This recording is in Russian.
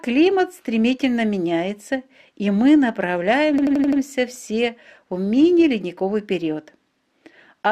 климат стремительно меняется, и мы направляемся все в мини-ледниковый период.